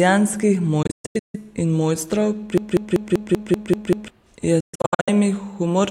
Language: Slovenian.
rezijanskih mojstric in mojstrov je s svojimi humornimi